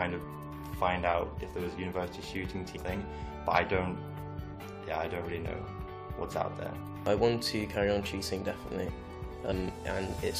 kind of find out if there was a university shooting team something, but I don't, yeah, I don't really know what's out there. I want to carry on shooting, definitely. Um, and it's